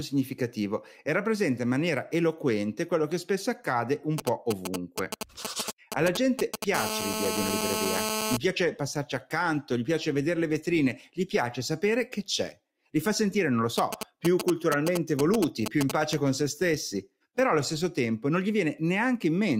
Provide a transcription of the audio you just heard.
significativo e rappresenta in maniera eloquente quello che spesso accade un po' ovunque. Alla gente piace l'idea di una libreria, gli piace passarci accanto, gli piace vedere le vetrine, gli piace sapere che c'è. Li fa sentire, non lo so, più culturalmente evoluti, più in pace con se stessi. Però allo stesso tempo non gli viene neanche in mente